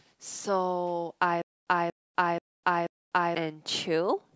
so I and chill